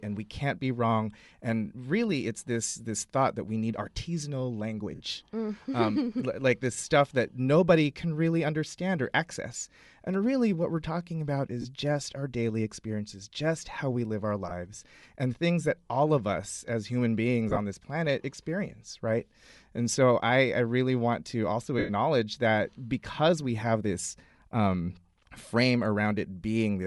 and we can't be wrong. And really, it's this, this thought that we need artisanal language, mm. um, l- like this stuff that nobody can really understand or access. And really, what we're talking about is just our daily experiences, just how we live our lives, and things that all of us as human beings on this planet experience, right? And so I, I really want to also acknowledge that because we have this. Um, frame around it being